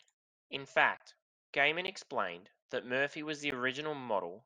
In fact, Gaiman explained that Murphy was the original model